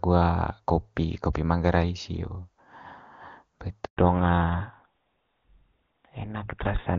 agu kopi, kopi manggarai sio. Poli itu tong enak keta rasa'n